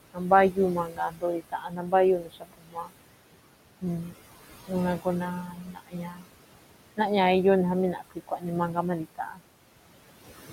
nambáyúu mangaa ído̱ nandita̱ꞌa̱, nambayúu ne̱ ido̱ xa̱bo̱ jma̱á, nagoo naꞌña̱a̱ eyoo ne̱, jamí naꞌkhui̱i̱ ne̱ xkuaꞌnii mangaa máꞌ ne̱ ndita̱ꞌa̱.